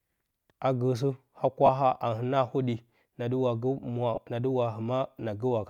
A gəəsə a kwaha a hɨnaa hwoɗye, na dɨ gə humwa na dɨ wa hɨma na gə waka